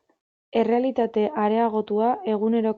Errealitate areagotua eguneroko